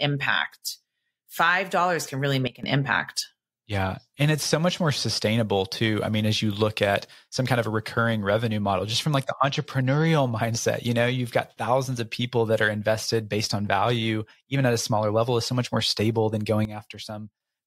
impact. $5 can really make an impact. Yeah. And it's so much more sustainable too. I mean, as you look at some kind of a recurring revenue model, just from like the entrepreneurial mindset, you know, you've got thousands of people that are invested based on value, even at a smaller level, is so much more stable than going after some